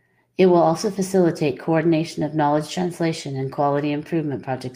It will also facilitate coordination of knowledge translation and quality improvement projects